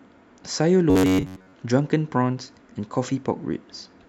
Sayur Lodeh Drunken Prawns and Coffee Pork Ribs